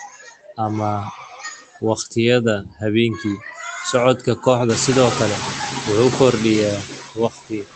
ama wakhtiyada habeenkii. Socodka kooxdu sidoo kale wuxuu kordhiyaa waqti